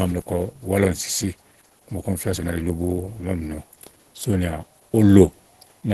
amlɛ kɔ ùwà ìsisi. Iku màa ɔmi ƒia so mì à àɖi lòbò ɔmi bà mì nɔ sòmià òlò